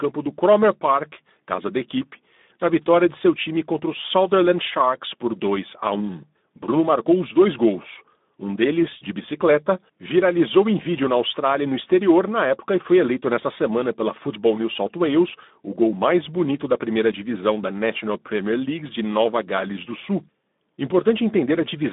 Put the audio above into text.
campo do Cromer Park, casa da equipe, na vitória de seu time contra o Sutherland Sharks por 2 a 1. Bruno marcou os dois gols, um deles, de bicicleta, viralizou em vídeo na Austrália e no exterior na época e foi eleito nesta semana pela Football News South Wales o gol mais bonito da primeira divisão da National Premier League de Nova Gales do Sul. Importante entender a divisão